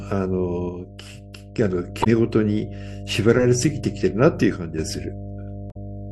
あのきあの決め事に縛られすぎてきてるなっていう感じがする。